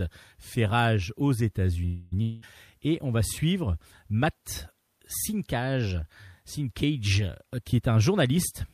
fait rage aux États-Unis et on va suivre Matt Sinkage, Sinkage, euh, qui est un journaliste,